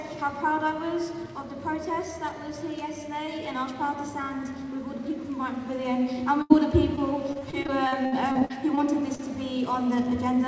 how proud I was of the protest that was here yesterday and I was proud to stand with all the people from Brighton Pavilion and with all the people who wanted this to be on the agenda.